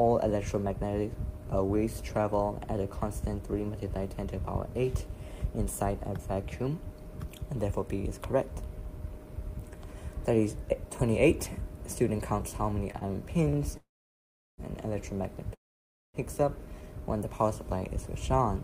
all electromagnetic waves travel at a constant 3 multiplied 10 to the power 8 inside a vacuum, and therefore B is correct. That is 28. student counts how many iron pins an electromagnet picks up when the power supply is switched on.